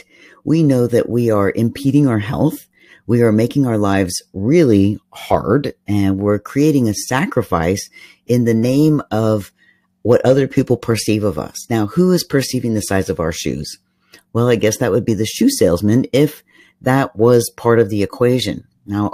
we know that we are impeding our health we are making our lives really hard and we're creating a sacrifice in the name of what other people perceive of us. Now, who is perceiving the size of our shoes? Well, I guess that would be the shoe salesman if that was part of the equation. Now,